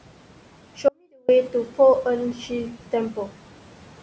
show way to Poh Ern Shih Temple